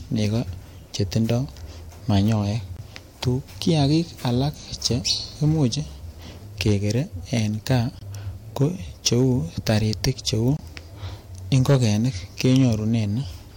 nego chetindoo manyoek, kiagiik alak cheimuch kegere en kaa ko taritik cheuu ngogenik kenyoruneen